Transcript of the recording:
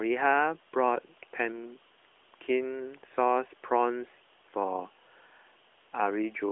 Miriah brought Pumpkin Sauce Prawns for Alejandro